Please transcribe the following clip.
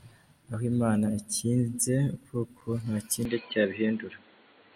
aho Imana ikinze ukuboko, ntakindi cyabihindura.